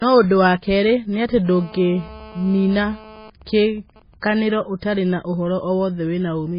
No ũndũwa kerĩ nĩ atĩ ndũngĩnĩna kĩkanĩro ũtarĩ na ũhoro o wothe wĩna